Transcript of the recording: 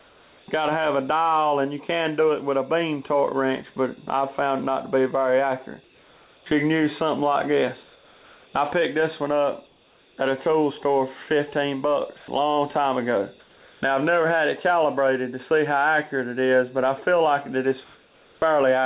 It's got to have a dial, and you can do it with a beam torque wrench, but I found not to be very accurate. But you can use something like this. I picked this one up at a tool store for 15 bucks a long time ago. Now I've never had it calibrated to see how accurate it is, but I feel like it is fairly